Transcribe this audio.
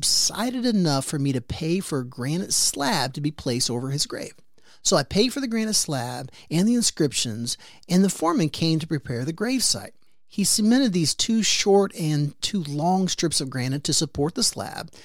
subsided enough for me to pay for a granite slab to be placed over his grave. So I paid for the granite slab and the inscriptions, and the foreman came to prepare the gravesite. He cemented these two short and two long strips of granite to support the slab.